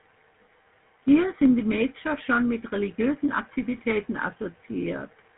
Hier sind die Mager schon mit religiösen Aktivitäten assoziiert.